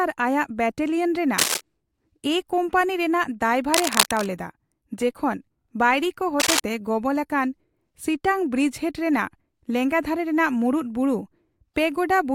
ᱟᱭᱟᱜ ᱵᱮᱴᱮᱞᱤᱭᱟᱱ ᱨᱮᱱᱟᱜ 'E' company ᱨᱮᱱᱟᱜ ᱫᱟᱭᱵᱷᱟᱨᱮ ᱦᱟᱛᱟᱣ ᱞᱮᱫᱟ, ᱡᱮᱠᱷᱚᱱ ᱵᱟᱹᱭᱨᱤ ᱠᱚ ᱦᱚᱛᱮᱛᱮ ᱜᱚᱵᱚᱞ ᱟᱠᱟᱱ ᱥᱤᱴᱟᱝ ᱵᱨᱤᱡᱽᱦᱮᱰ ᱨᱮᱱᱟᱜ ᱞᱮᱸᱜᱟ ᱫᱷᱟᱨᱮ ᱨᱮᱱᱟᱜ ᱢᱩᱲᱩᱫ ᱵᱩᱨᱩ ᱯᱮᱜᱳᱰᱟ